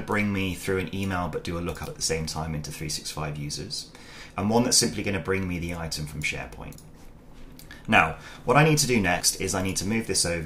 bring me through an email but do a lookup at the same time into 365 users, and one that's simply going to bring me the item from SharePoint. Now, what I need to do next is I need to move this over